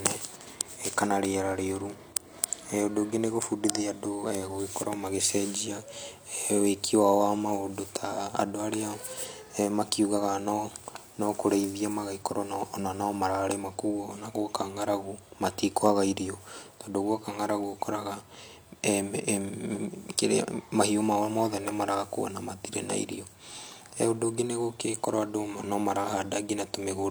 kana rĩera rĩũru. Ũndũ ũngĩ nĩ gũbundithia andũ gũgĩkorwo magĩcenjia wĩki wao wa maũndũ ta andũ arĩa makiugaga no kũrĩithia magagĩkorwo ona no mararĩma gwoka ng'aragu matikũaga irio. Tondũ gwoka ng'aragu ũkoraga mahiũ mao mothe nĩ marakua na matirĩ na irio. Ũndũ ũngĩ nĩ gũgĩkorwo andũ no marahanda nginya tũmĩgũnda-inĩ